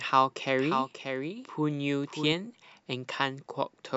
Howe Karry Phoon Yew Tien and Kan Kwok